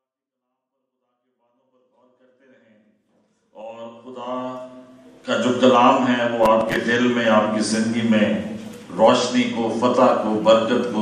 के कलाम पर खुदा के वादों पर गौर करते रहें और खुदा का जो कलाम है वो आपके दिल में आपकी ज़िंदगी में रोशनी को फतेह को बरकत को